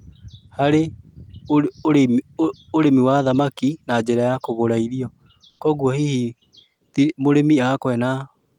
harĩ ũrĩmi wa thamaki na njĩra ya kũgũra irio. Kuoguo hihi mũrĩmi agakorwo ena